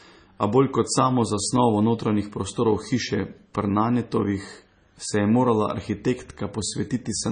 A bolj kot s samo zasnovo notranjih prostorov hiše Pr Nanetovh, se je morala arhitektka posvetiti